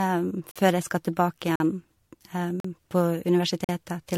Før jeg skal tilbake igjen på universitetet til